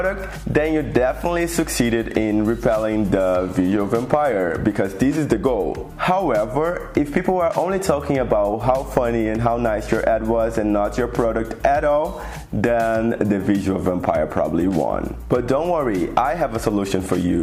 product, then you definitely succeeded in repelling the visual vampire because this is the goal. However, if people are only talking about how funny and how nice your ad was and not your product at all, then the visual vampire probably won. But don't worry, I have a solution for you.